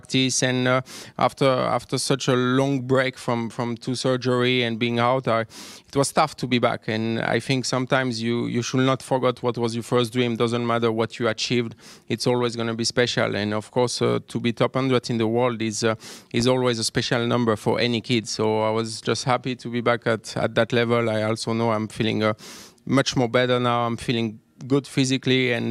practice. And uh, after after such a long break from from two surgery and being out, I, it was tough to be back. And I think sometimes you you should not forget what was your first dream. Doesn't matter what you achieved. It's always going to be special. And of course, uh, to be top 100 in the world is uh, uh, is always a special number for any kid. So I was just happy to be back at, at that level. I also know I'm feeling uh, much more better now. I'm feeling good physically and